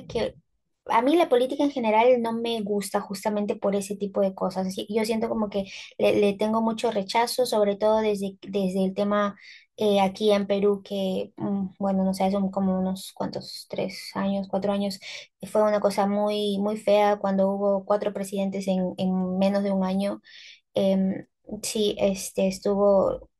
que A mí la política en general no me gusta justamente por ese tipo de cosas. Así- Yo siento como que le, le tengo mucho rechazo, sobre todo desde, desde el tema eh, aquí en Perú, que, mm, bueno, no sé, hace como unos cuantos, tres años, cuatro años, fue una cosa muy, muy fea cuando hubo cuatro presidentes en, en menos de un año em, sí, este estuvo,